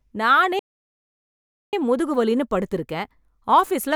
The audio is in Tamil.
நானே முதுகு வலின்னு படுத்து இருக்கேன், ஆபிசில்